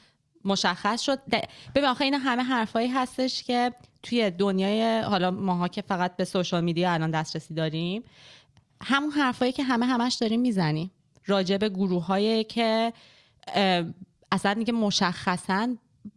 مشخص شد ببین آخه این همه حرفایی هستش که توی دنیای حالا ماها که فقط به سوشال میدیا الان دسترسی داریم همون حرفایی که همه همش داریم میزنیم راجع به گروه که اصلا دیگه مشخصا